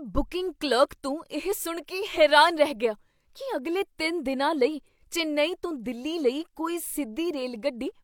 booking clerk ਤੋਂ ਇਹ ਸੁਣ ਕੇ ਹੈਰਾਨ ਰਹਿ ਗਿਆ ਕੀ ਅਗਲੇ ਤਿੰਨ ਦਿਨਾਂ ਲਈ ਚੇਨੱਈ ਤੋਂ ਦਿੱਲੀ ਲਈ ਕੋਈ ਸਿੱਧੀ ਰੇਲਗੱਡੀ